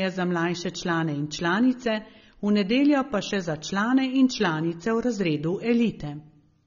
za mlajše člane in članice, v nedeljo pa še za člane in članice v razredu elite.